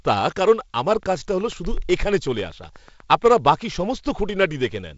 কারণ আমার কাজটা হল শুধু এখানে চলে আসা। আপনারা বাকি সমস্ত খুঁটিনাটি দেখে নেন।